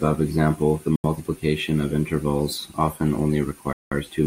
above example, the multiplication of intervals often only requires two